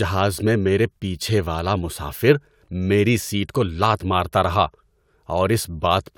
جہاز میں میرے پیچھے والا مسافر میری سیٹ کو لات مارتا رہا اور اس بات